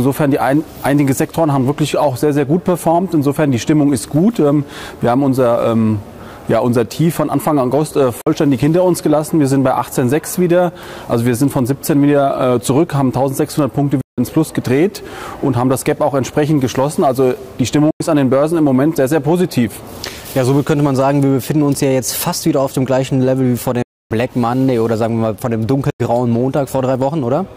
insofern, die ein, einige Sektoren haben wirklich auch sehr, sehr gut performt. Insofern, die Stimmung ist gut. Ähm, wir haben unser ähm, ja, unser Tief von Anfang August äh, vollständig hinter uns gelassen. Wir sind bei 18,6 wieder. Also wir sind von 17 wieder äh, zurück, haben 1600 Punkte ins Plus gedreht und haben das Gap auch entsprechend geschlossen. Also die Stimmung ist an den Börsen im Moment sehr, sehr positiv. Ja, somit könnte man sagen, wir befinden uns ja jetzt fast wieder auf dem gleichen Level wie vor dem Black Monday oder sagen wir mal vor dem dunkelgrauen Montag vor drei Wochen, oder?